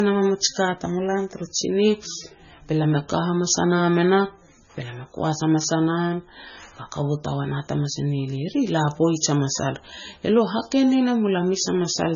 nam a min ka tamulam tara tsinih, be lam e ka hamas a nam e nah me lam e koas hamas a nam, ba kaua togoan e hat hamas e ne lia. "Ri la poij hamas ar. Elo e hakenin e mul a mes a masal